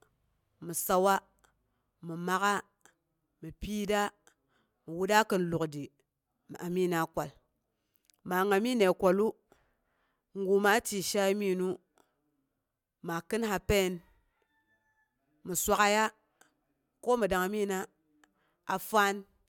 mi səuwa, mi maka mi piitra mi wutra kin lukdi mi amiina kwal. Ma ngamiine kwallu, gu ma tiei shaai miginu, ma kinha pain mi swak'aiya, ko mi dangmina a faan